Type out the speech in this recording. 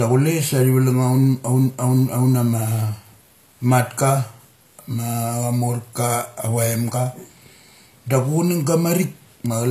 chule sa thi valung aun, aun, aun, aunnama matka ma amorka avain ga. Da chunangga marik ma